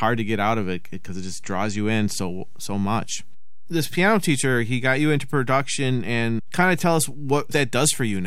hard to get out of it because it just draws you in so so much. This piano teacher, he got you into production and kind of tell us what that does for you